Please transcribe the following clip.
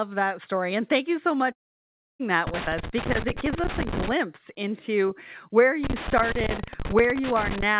that story. And thank you so much that with us because it gives us a glimpse into where you started, where you are now,